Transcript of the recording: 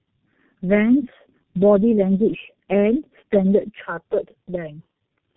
Vans Body Language and Standard Chartered Bank